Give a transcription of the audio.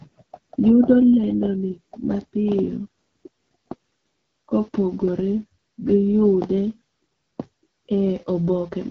yudo lendoni mapiyo kopogore gi yude e oboke